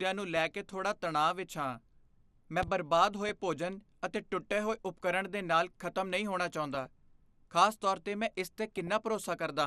ਨੂੰ ਲੈ ਕੇ ਥੋੜ੍ਹਾ ਤਣਾਅ ਵਿਚ ਹਾਂ, ਮੈਂ ਬਰਬਾਦ ਹੋਏ ਭੋਜਨ ਅਤੇ ਟੁੱਟੇ ਹੋਏ ਉਪਕਰਣ ਦੇ ਨਾਲ ਖ਼ਤਮ ਨਹੀਂ ਹੋਣਾ ਚਾਹੁੰਦਾ, ਖ਼ਾਸ ਤੌਰ 'ਤੇ ਮੈਂ ਇਸ 'ਤੇ ਕਿੰਨਾ ਭਰੋਸਾ ਕਰਦਾ